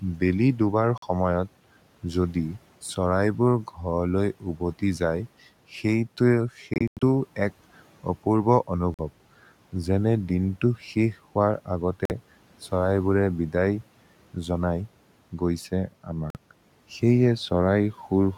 बेलि दुबर् हमयत्, जोदि सरैबुर् घोलोइ उबोति जै, खेइतु एक् अपुर्ब अनुबोब्, जेने दिन् तु खेइह् हुअर् अगते सरैबुर् ए बिदै जोनै गोइसे अमक्। खेइए सरै खुर्